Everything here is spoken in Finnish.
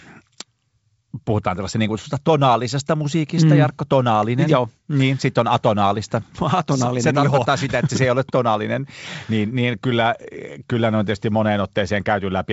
puhutaan tällaista niin tonaalisesta musiikista, mm. Jarkko Tonaalinen. Joo. Niin, sitten on atonaalista. Atonaalinen, Se, se tarkoittaa sitä, että se ei ole tonaalinen. niin, niin kyllä, kyllä ne on tietysti moneen otteeseen käyty läpi